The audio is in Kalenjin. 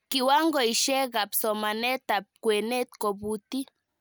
Kiwangoishekab somanetab kwenet kobuti